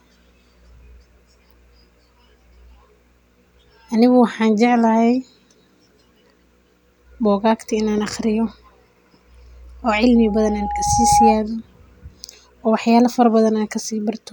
anigu waxajeclahay bogagta ini aqhariyoh oo celmi bathan ankasameeyoh oo waxyalaha farabathan kawabartoh